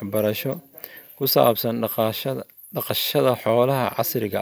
waxbarasho ku saabsan dhaqashada xoolaha casriga